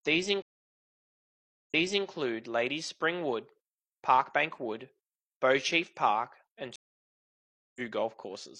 These include Ladies' Spring Wood, Parkbank Wood, Beauchief Park, and two golf courses.